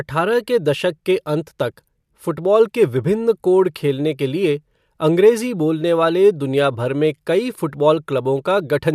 अठारह के दशक के अंत तक, फ़ुटबॉल के विभिन्न कोड खेलने के लिए, अंग्रेजी बोलने वाले दुनिया भर में कई फुटबॉल क्लबों का गठन